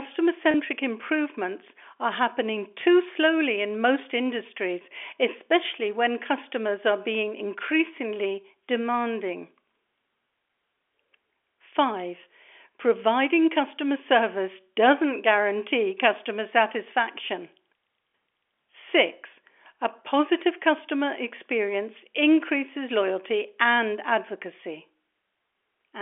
customer centric improvements are happening too slowly in most industries, especially when customers are being increasingly demanding. Five, providing customer service doesn't guarantee customer satisfaction. Six, a positive customer experience increases loyalty and advocacy.